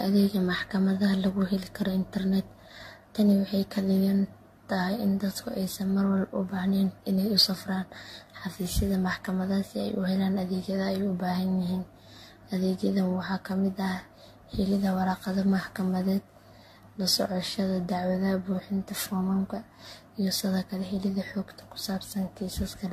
adeega maxkamadaha lagu heli karo internet. Tani waxay ka dhigan tahay in dadku aysan marwalba u baahnayn inay u safraan xafiisyada maxkamadaha si ay u helaan adeegyada ay u baahan yihiin. Adeegyadan waxaa ka mid ah helidda warqado maxkamadeed, la socoshada dacwadaha, buuxinta foomamka iyo sidoo kale helidda xogta ku saabsan kiisas kala